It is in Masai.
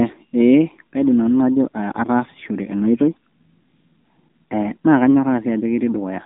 eee aidim nanu najo atasishore ena oitoi, ee na kanyorr kanyoraa si ajo eti dukuya,